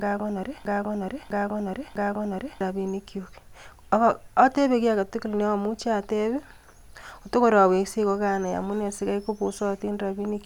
rabinikyuk. Atebe kiy agetugul neomuchi ateeb kotogoor akweksei ko karanai amine sikaikobosootin rabinikyuk